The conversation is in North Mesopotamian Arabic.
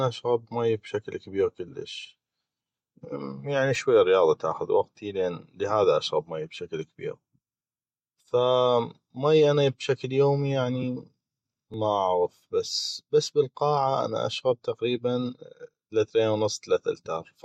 انا اشغب مي بشكل كبيغ كلش يعني شويه الرياضه تاخذ وقتي لهذا اشغب مي بشكل كبيغ ف مي أنا بشكل يومي ما اعغف بس بس بالقاعه انا اشغب تقريبا لترين ونص تلث التار